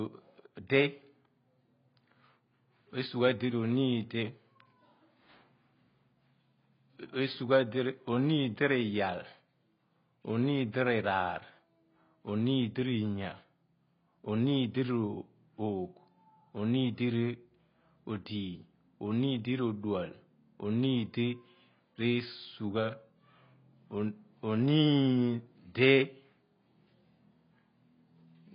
di-esugha di roniin di esugha, di, roniin di riyaal oniin di riraar oniin di riinya oniin oogh. Oniindi roodiiny oniin di roduol omim di.